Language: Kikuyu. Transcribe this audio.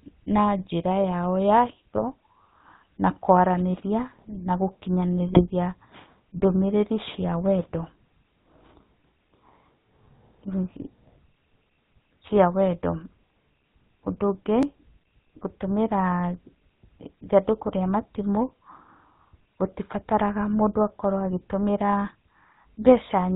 na njĩra yao ya hitho na kwaranĩria na gũkinyanĩrĩria ndũmĩrĩri ciao cia wendo. Ũndũ ũngĩ, gũtũmĩra ithandũkũ rĩa matimũ gũtibataraga mũndũ akorwo agĩtũmĩra mbeca